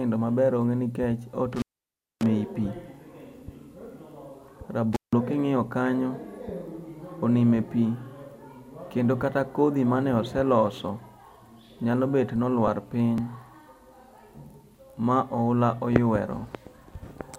nindo maber onge nikech ot ei pi. Rabolo ka ing#iyo kanyo onimo e pi kendo kata kodhi mane oseloso nyalo bet ni oluar piny ma oula oyuero.